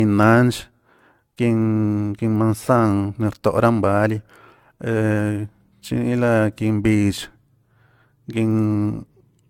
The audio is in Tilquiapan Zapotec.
nansh guin guin mansan toran bali chinalaguin guill guin